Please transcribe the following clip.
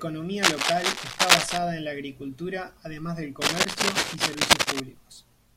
economía local está basada en la agricultura, además del comercio y servicios públicos.